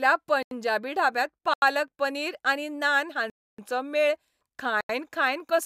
पंजाबी ढाब्यांत पालक पनीर आनी नान हांचो मेळ खायन खायन कसो